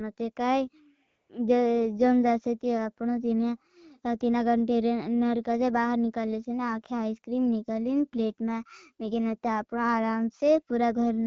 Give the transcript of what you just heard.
काई जूँ तेरे में काई घाल देसे